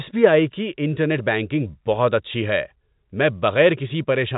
Be I کی internet banking بہت اچھی ہے۔ میں بغیر کسی پریشانی